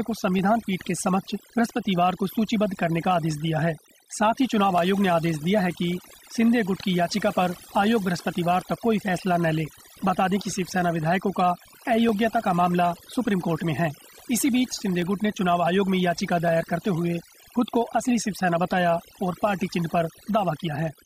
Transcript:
को संविधान पीठ के समक्ष बृहस्पतिवार को सूचीबद्ध करने का आदेश दिया है साथ ही चुनाव आयोग ने आदेश दिया है कि सिंधे गुट की याचिका पर आयोग बृहस्पतिवार तक कोई फैसला न ले बता दें कि शिवसेना विधायकों का अयोग्यता का मामला सुप्रीम कोर्ट में है इसी बीच सिंधे गुट ने चुनाव आयोग में याचिका दायर करते हुए खुद को असली शिवसेना बताया और पार्टी चिन्ह पर दावा किया है